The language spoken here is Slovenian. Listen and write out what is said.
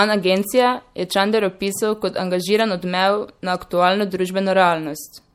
Agencija je Čander opisal kot angažiran odmev na aktualno družbeno realnost.